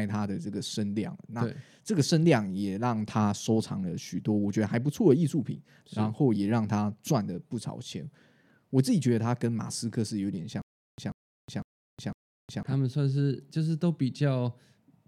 他的这个声量。那这个声量也让他收藏了许多我觉得还不错的艺术品，然后也让他赚了不少钱。我自己觉得他跟马斯克是有点像他们算是就是都比较。